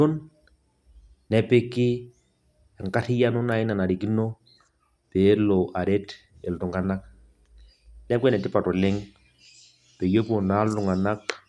nepiki enkarriyiano nai nanarikino peelo aret iltung'anak. Neeku enetipat oleng peyie epuo naa iltung'anak